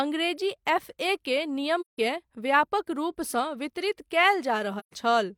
Angrezi F. A. के नियमकेँ व्यापक रूपसँ वितरित कयल जा रहल छल।